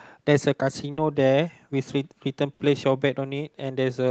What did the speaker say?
there's a casino there with written place your back on it and there's